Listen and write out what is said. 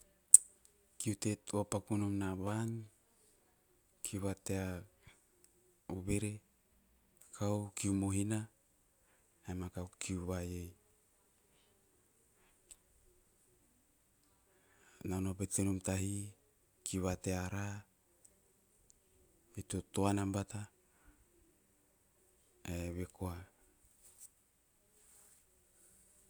Kiu te, kiu to papaku nom na van, kiu va tea oveve, kakau, kiu mohina kiu va iei. Na nao petenom tahi, kiu va tea ara mene totoana bata ae eve koa.